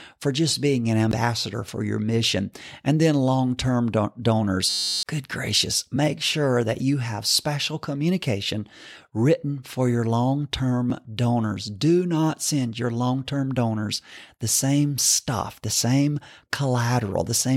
for just being an ambassador for your mission. And then long-term donors, Good gracious, make sure that you have special communication written for your long term donors. Do not send your long term donors the same stuff, the same collateral, the same